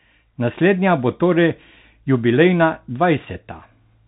Naslednja bo torej jubilejna dvajseta!